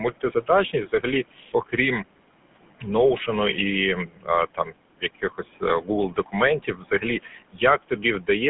мультизадачність взагалі, окрім Notion і там якихось е, Google документів, взагалі, як тобі вдається